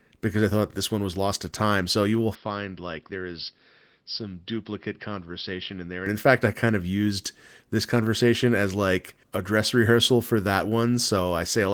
because I thought this one was lost to time. So you will find like there is some duplicate conversation in there. And in fact, I kind of used this conversation as like a dress rehearsal for that one. So I say a